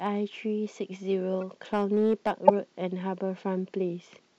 I three six zero Cluny Park Road and HarbourFront Place